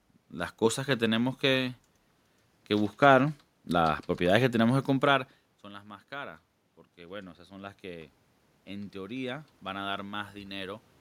las cosas que tenemos que, que buscar, las propiedades que tenemos que comprar, son las más caras, porque bueno, esas son las que en teoría van a dar más dinero